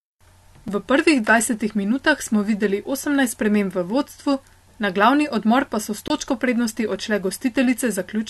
V prvih dvajsetih minutah smo videli osemnajst sprememb v vodstvu, na glavni odmor pa so s točko prednosti odšle gostiteljice